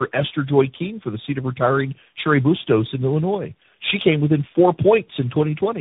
Esther Joy King for the seat of retiring Cheri Bustos in Illinois. She came within four points in 2020.